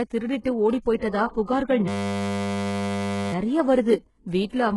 திருடிட்டு ஓடிப்போய்ட்டதா புகார்கள் நெறைய வருது... வீட்ல